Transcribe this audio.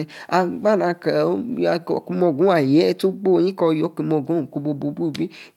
angba ali Kiko imonga ong ayre che ongbony, angba alor